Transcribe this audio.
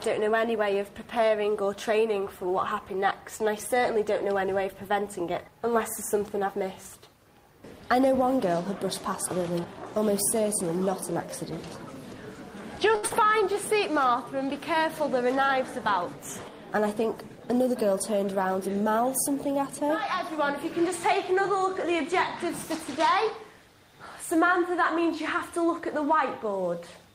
don't know any way of preparing or training for what happened next, and I certainly don't know any way of preventing it, unless there's something I've missed. I know one girl had brushed past Lily, almost certainly not an accident. Just find your seat, Martha, and be careful there are knives about. And I think another girl turned around and mouthed something at her. Right, everyone, if you can just take another look at the objectives for today. Samantha, that means you have to look at the whiteboard.